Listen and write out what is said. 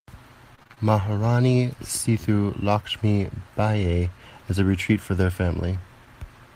Maharani Sethu Lakshmi Bayi, as a retreat for their family.